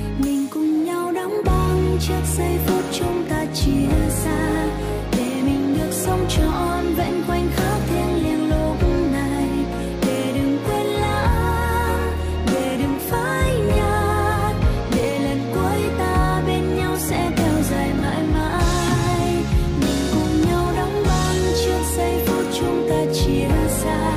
mình cùng nhau đóng băng chiếc giây phút chung